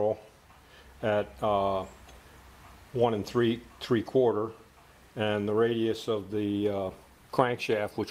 at uh, one and three three quarter and the radius of the uh, crankshaft which